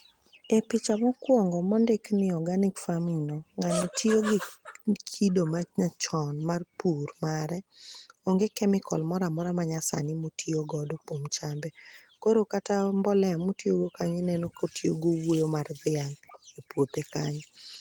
E picha mokwongo mondik ni organic farming no, ng'ano tiyo gi kido manyachon mar pur ,mare. Onge kemikol mora mora ma nyasani motiyo godo kuom chambe. Koro kata mbolea motiyogo kanyo ineno ka otiyo gi owuoyo mar dhiang' e puothe kanyo.